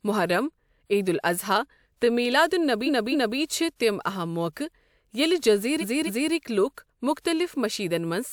مُحرم، عید الاضحیٰ تہٕ میلاد النبی چھِ تِم اہم موقع ییٚلہِ جزیٖرٕکۍ لُکھ مُختلف مشیٖدن منٛز